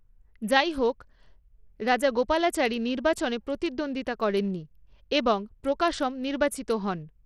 যাইহোক, রাজাগোপালাচারী নির্বাচনে প্রতিদ্বন্দ্বিতা করেননি এবং প্রকাশম নির্বাচিত হন।